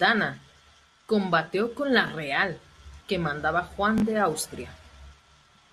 combatió con "La Real" que mandaba Juan de Austria.